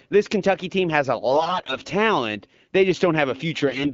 this Kentucky team has a lot of talent. They just don't have a future NBA